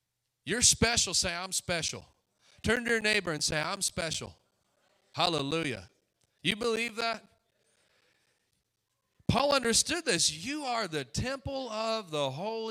You're special. Say, I'm special. Turn to your neighbor and say, I'm special. Hallelujah. You believe that? Paul understood this. You are the temple of the holy